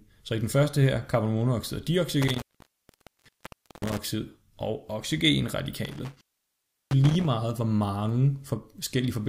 Så i den første her, carbonmonoxid og dioxygen, carbonmonoxid og oxygenradikalet. meget, hvor mange forskellige